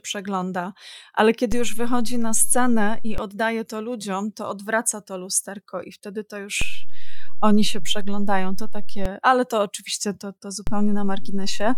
przegląda, ale kiedy już wychodzi na scenę i oddaje to ludziom, to odwraca to lusterko i wtedy to już oni się przeglądają. To takie, ale to oczywiście to, to zupełnie na marginesie.